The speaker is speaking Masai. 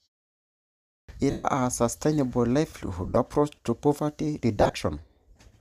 ire aaa Sustainable Livelihood Approach to Poverty Reduction.